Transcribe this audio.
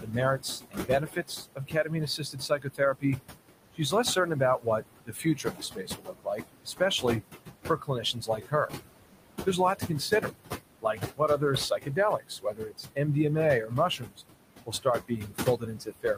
the merits and benefits of ketamine assisted psychotherapy, she's less certain about what the future of the space will look like, especially for clinicians like her. There's a lot to consider, like what other psychedelics, whether it's MDMA or mushrooms, will start being folded into therapeutic